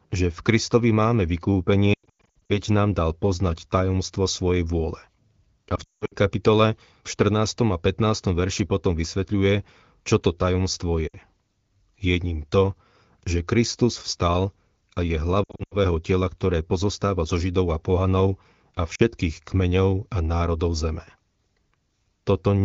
že v Kristovi máme vykúpenie, keď nám dal poznať tajomstvo svojej vôle. A v druhej kapitole v 14. a 15. verši potom vysvetľuje, čo to tajomstvo je. Je ním to, že Kristus vstal a je hlavou nového tela, ktoré pozostáva zo Židov a pohanov a všetkých kmeňov a národov zeme. Toto